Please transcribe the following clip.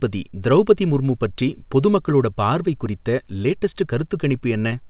திரௌபதி முர்மு பற்றி பொது மக்களோட பார்வை குறித்த லேட்டஸ்ட் கருத்துக்கணிப்பு என்ன